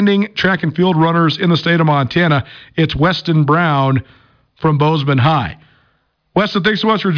track and field runners in the state of Montana. It's Weston Brown from Bozeman High. Weston, thanks so much for